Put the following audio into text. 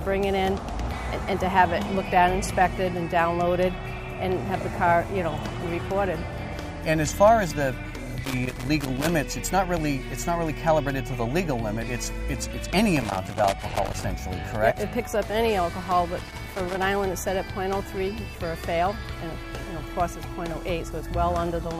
bring it in, and, and to have it looked at, inspected, and downloaded, and have the car, you know, reported. And as far as the the legal limits, it's not really it's not really calibrated to the legal limit. It's it's it's any amount of alcohol essentially, correct? It, it picks up any alcohol, but for Rhode Island it's set at .03 for a fail, and, and of course it's .08, so it's well under the